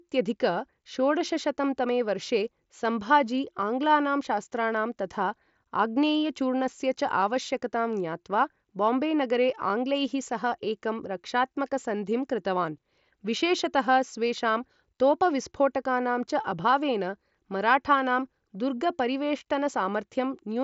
षोडशशतं तमे वर्षे, सम्भाजी आङ्ग्लानां शस्त्राणां तथा आग्नेयचूर्णस्य च आवश्यकतां ज्ञात्वा बाम्बेनगरे आङ्ग्लैः सह एकं रक्षात्मकसन्धिं कृतवान्, विशेषतः स्वेषां तोपविस्फोटकानां च अभावेन मराठानां दुर्गपरिवेष्टनसामर्थ्यम्